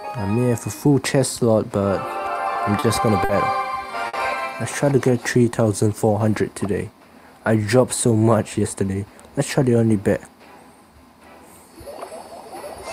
may have a full chest slot but I'm just gonna battle. Let's try to get 3400 today. I dropped so much yesterday. Let's try the only bet